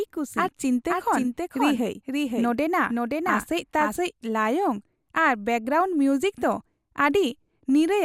ᱠᱩᱥᱤ ᱟᱨ ᱪᱤᱱᱛᱟᱹ ᱠᱷᱚᱱ ᱨᱤᱦᱟᱹᱭ, ᱱᱚᱸᱰᱮ ᱱᱟᱜ ᱟᱥᱮᱡ ᱛᱟᱥᱮᱡ ᱞᱟᱭᱚᱝ ᱟᱨ ᱵᱮᱠᱜᱨᱟᱣᱩᱱᱰ ᱢᱤᱣᱡᱤᱠ ᱫᱚ ᱟᱹᱰᱤ ᱱᱤᱨᱟᱹᱭᱟᱱᱟᱜ